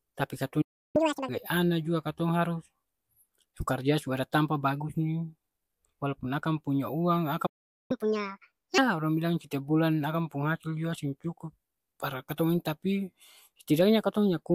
Tapi katong jua sebagai ana jua katong harus su karja su ada tampa bagus ni, walaupun akang punya uang, akang punya yah orang bilang setiap bulan akang pung hasil jua seng cukup par katong, tapi setidaknya katong hanya